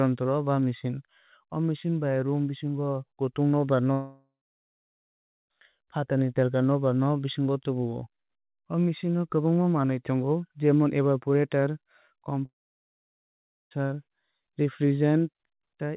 jontro ba machine. O machine bai room bisingni kutung nokbar no fatarni telkar nokbar no bisingo tubu o. O machine o kwbangma manwui tongo jemon evaporator compressor condenser refrigerant tei